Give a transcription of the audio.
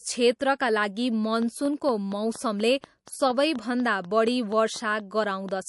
क्षेत्रका लागि मनसुनको मौसमले सबैभन्दा बढी वर्षा गराउँदछ।